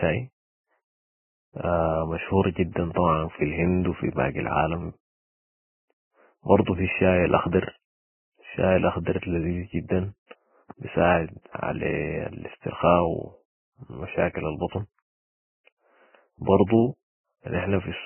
شاي مشهور جدا طبعاً في الهند و في باقي العالم برضو في الشاي الاخضر و الشاي الاخضر لزيز جدا بيساعد علي الاسترخاء و مشاكل البطن برضو نحن في